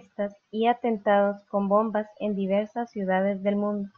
y atentados con bombas en diversas ciudades del mundo.